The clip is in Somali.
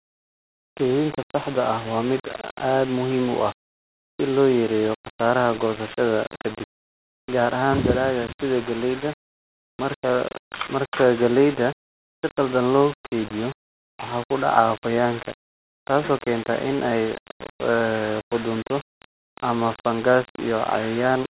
Kaydinta saxda ah waa mid aad muhiim u ah si loo yareeyo khasaaraha goosashada ka dib, gaar ahaan dalag sida galleyda. Marka galleyda si qaldan loo kaydiyo, waxaa ku dhaca qoyaanka, taasoo keenta in ay qudhunto ama fangas iyo cayayaan